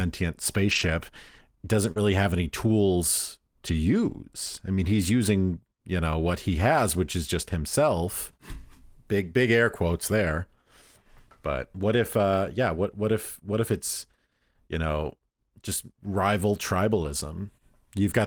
sentient spaceship, doesn't really have any tools to use. I mean, he's using you know what he has, which is just himself. Big big air quotes there. But what if, uh, yeah, what what if what if it's, you know, just rival tribalism? You've got